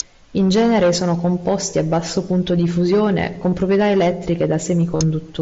In genere sono composti a basso punto di fusione con proprietà elettriche da semiconduttori.